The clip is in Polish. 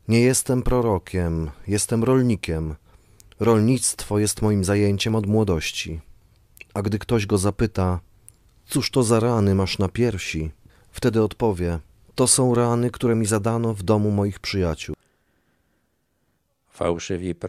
Nie jestem prorokiem, jestem rolnikiem. Rolnictwo jest moim zajęciem od młodości. A gdy ktoś go zapyta: Cóż to za rany masz na piersi? Wtedy odpowie: To są rany, które mi zadano w domu moich przyjaciół. Fałszywi